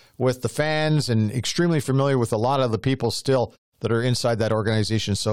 with the fans, and extremely familiar with a lot of the people still that are inside that organization. So